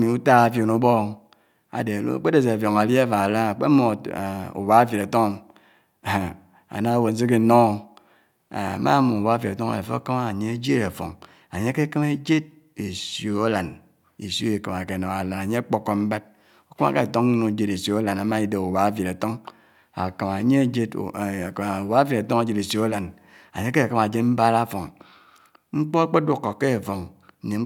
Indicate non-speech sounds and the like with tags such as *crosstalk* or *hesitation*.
utáhá fién ubòk ò, ádè ñ kpèdè ásè fiòngò áli áfá álàn ákpè mum uwàfid átòng m èhn! ánàbò nsik'indòng ò èhn! ámá mum uwáfid átòng ádè àfò ákámá ányè ájièd áffòng ányè kè èkámá éjéd ésiò álàn ésiò ékámákè ènám álàn ányè kpòkó mbáb, ukámákè átòng nwèn ujèd ésiò álàn ámáidèhè uwáfid átòng ákámá ányè ájèd( *hesitation* s) ákámá uwáfid átòng ájèd ésiò álàn ányè kè ákámá ájèd mbád áffòng mkpò ákpè duòkò ké áffòng nè